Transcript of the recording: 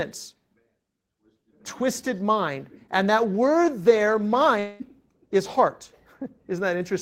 sense? Twisted mind. And that word there, mind, is heart. Isn't that interesting?